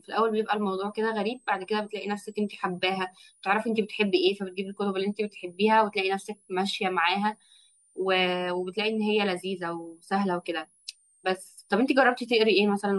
في الاول بيبقى الموضوع كده غريب بعد كده بتلاقي نفسك انت حباها بتعرفي انت بتحبي ايه فبتجيبي الكتب اللي انت بتحبيها وتلاقي نفسك ماشيه معاها و... وبتلاقي ان هي لذيذه وسهله وكده بس طب انت جربتي تقري ايه مثلا